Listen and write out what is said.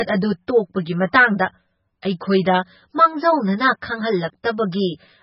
ꯑꯗꯨ ꯇꯣꯛꯄꯒꯤ ꯃꯇꯥꯡꯗ ꯑꯩꯈꯣꯏꯗ ꯃꯥꯡꯖꯧꯅꯅ ꯈꯪꯍꯜꯂꯛꯇꯕꯒꯤ